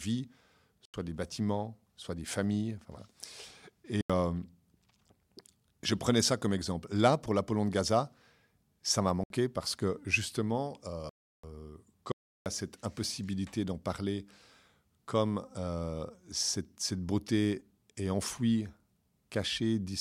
vies, soit des bâtiments, soit des familles. Enfin, voilà. Et euh, je prenais ça comme exemple. Là, pour l'Apollon de Gaza, ça m'a manqué parce que justement, euh, euh, comme a cette impossibilité d'en parler, comme cette, cette, beauté est enfouie, cachée,